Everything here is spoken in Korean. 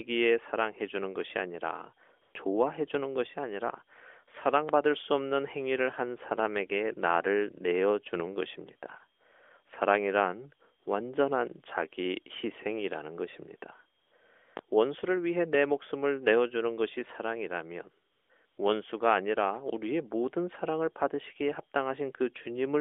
사랑해주는 것이 아니라 좋아해 주는 것이 아니라 사랑받을 수 없는 행위를 한 사람에게 나를 내어 주는 것입니다. 사랑이란 완전한 자기 희생이라는 것입니다. 원수를 위해 내 목숨을 내어주는 것이 사랑이라면 원수가 아니라 우리의 모든 사랑을 받으시기에 합당하신 그 주님을